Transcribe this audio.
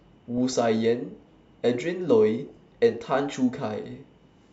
Wu Tsai Yen Adrin Loi and Tan Choo Kai